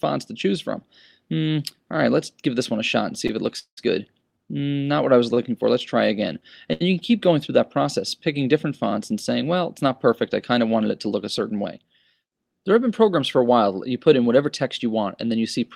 fonts to choose from. Mm, alright, let's give this one a shot and see if it looks good. Mm, not what I was looking for, let's try again. And you can keep going through that process, picking different fonts and saying, well, it's not perfect, I kind of wanted it to look a certain way. There have been programs for a while that you put in whatever text you want, and then you see